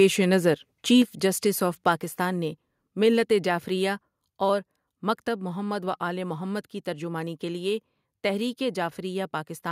پیش نظر chief justice of Pakistan نے ملت جعفریہ اور مکتب محمدو ؐآل محمدؑ کی ترجمانی کے لئے تحریک جعفریہ پاکستان